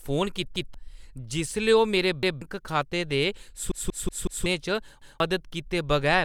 phone कीता, जिसलै ओह् मेरे बैंक खाते दे सुरक्षा मुद्दें च मदद कीते बगैर